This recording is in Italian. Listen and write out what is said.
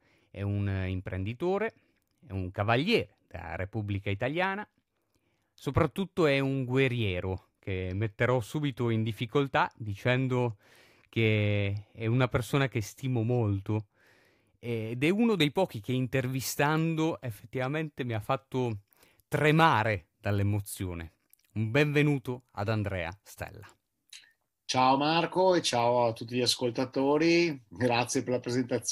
è un imprenditore, è un cavaliere della Repubblica Italiana, soprattutto è un guerriero che metterò subito in difficoltà dicendo che è una persona che stimo molto ed è uno dei pochi che intervistando effettivamente mi ha fatto tremare dall'emozione. Un benvenuto ad Andrea Stella. Ciao Marco e ciao a tutti gli ascoltatori, grazie per la presentazione,